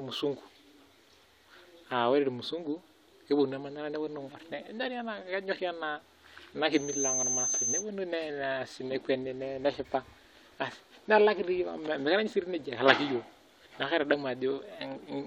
nikiranyaki irmusungu aa ore irmusungu kepuonu emanyata nepuonu aing'or amu kenyor ena Mila ang ormaasai nepuonu nkekweni neshipa nelaki iyiok amu mikirany sii nejia neeku kaitadamu